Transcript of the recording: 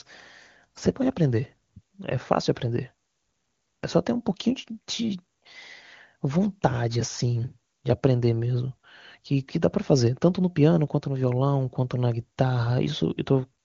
você pode aprender. É fácil aprender. É só ter um pouquinho de, de vontade, assim, de aprender mesmo. Que, que dá pra fazer, tanto no piano, quanto no violão, quanto na guitarra. Isso eu tô,